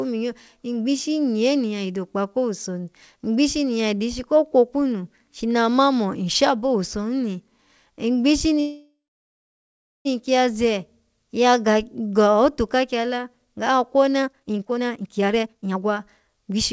minyo yo ngbishi nye ni nyya yi dokpa ko owuso ni ngbishi ni nyya yi dishi ko kwokunu shina ma no nsha bo owuso hun ni ngbishi ni nkiya ze ya ga-go otu ka kyala ga kwona nkwona nkyi ya re, nyya gwa, gbishi